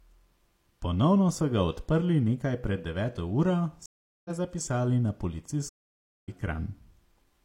Ponovno so ga odprli nekaj pred deveto uro, zapisali na Policijski Kranj.